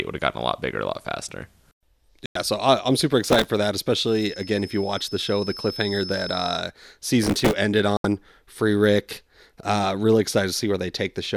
it would have gotten a lot bigger a lot faster. Yeah, so I, am super excited for that, especially again if you watch the show, the cliffhanger that uh, season two ended on, Free Rick. Uh, really excited to see where they take the show